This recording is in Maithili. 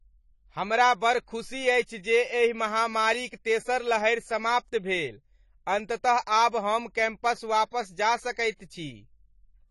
हमरा बड़ खुसी अछि जे एहि महामारीक तेसर लहरि समाप्त भेल। अन्ततः आब हम कैम्पस वापस जा सकैत छी।